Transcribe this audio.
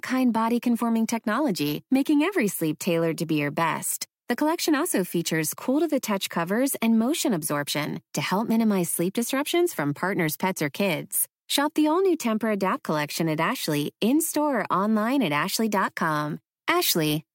kind body conforming technology, making every sleep tailored to be your best. The collection also features cool to the touch covers and motion absorption to help minimize sleep disruptions from partners, pets, or kids. Shop the all new Tempur Adapt collection at Ashley in store or online at ashley.com. Ashley,